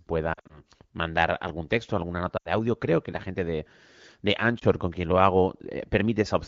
puedan mandar algún texto, alguna nota audio. Creo que la gente de, Anchor, con quien lo hago, eh, permite esa